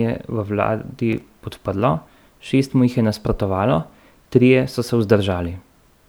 v vladi podprlo, šest mu jih je nasprotovalo, trije so se vzdržali.